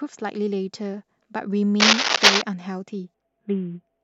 slightly later but remained very unhealthy